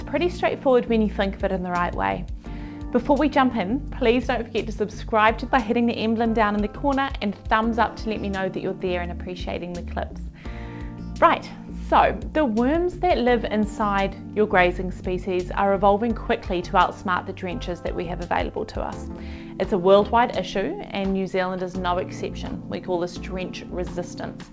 pretty straightforward when you think of it in the right way. Before we jump in, please don't forget to subscribe to the by hitting the emblem down in the corner and thumbs up to let me know that you're there and appreciating the clips. Right, so the worms that live inside your grazing species are evolving quickly to outsmart the drenches that we have available to us. It's a worldwide issue and New Zealand is no exception. We call this drench resistance.